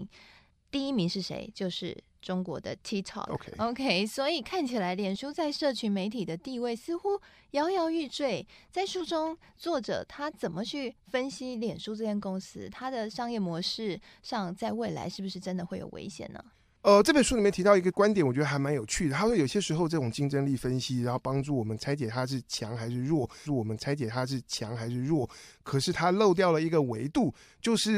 第一名是谁？就是。中国的 TikTok，OK，所以看起来脸书在社群媒体的地位似乎摇摇欲坠。在书中，作者他怎么去分析脸书这间公司，它的商业模式上，在未来是不是真的会有危险呢？呃，这本书里面提到一个观点，我觉得还蛮有趣的。他说有些时候这种竞争力分析，然后帮助我们拆解它是强还是弱，可是它漏掉了一个维度，就是